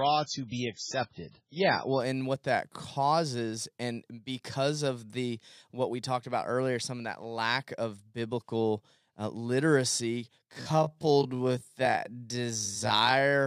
to be accepted. Yeah, well, and what that causes and because of the what we talked about earlier, some of that lack of biblical uh, literacy coupled with that desire